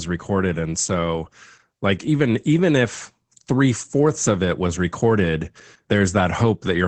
recorded and so like even even if three fourths of it was recorded there's that hope that you're